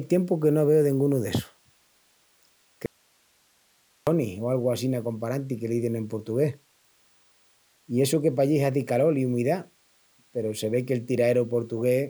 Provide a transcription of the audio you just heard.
tiempu que no veu dengunu d'essus. Creu frijonis o algu assina comparanti que l'izin en portugués. I essu que pallí hazi calol i umidá peru se ve que'l tiraeru portugués